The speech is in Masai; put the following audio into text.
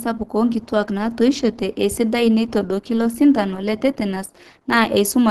sapuk oonkituaak naatoishote esidai netoodoki ilo sintano le tetenus naa eisumate